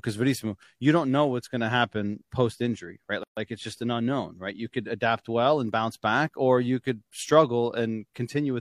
Lucas Verissimo, you don't know what's going to happen post injury, right? Like it's just an unknown, right? You could adapt well and bounce back, or you could struggle and continue with